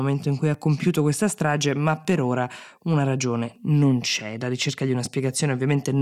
momento in cui ha compiuto questa strage, ma per ora una ragione non c'è. La ricerca di una spiegazione ovviamente